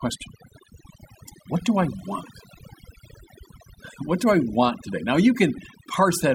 question What do I want? What do I want today? Now you can parse that